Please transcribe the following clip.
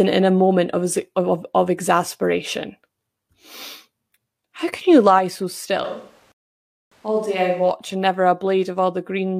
in a moment of, of, of exasperation. How can you lie so still? All day I watch, and never a blade of all the greens